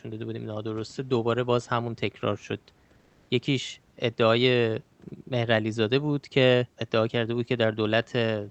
داده بودیم نادرسته دوباره باز همون تکرار شد یکیش ادعای مهرعلی زاده بود که ادعا کرده بود که در دولت